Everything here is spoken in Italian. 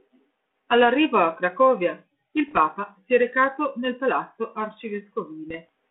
All'arrivo a Cracovia il Papa si è recato nel Palazzo Arcivescovile.